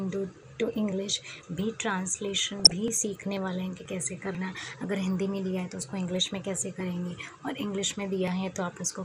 Hindu to English भी translation भी सीखने वाले हैं कि कैसे करना है अगर हिंदी में लिया है तो उसको इंग्लिश में कैसे करेंगे और इंग्लिश में दिया है तो आप उसको